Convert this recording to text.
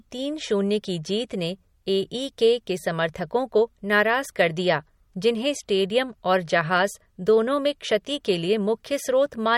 तीन शून्य की जीत ने ए ई के के समर्थकों को नाराज़ कर दिया, जिन्हें स्टेडियम और जहाज़ दोनों में क्षति के लिए मुख्य स्रोत